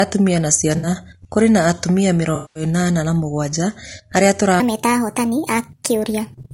atumia na ciana, kũrĩ na tumia mĩrongo ĩnana na mũgwanja arĩa tũrameta ahotani a-kĩrĩu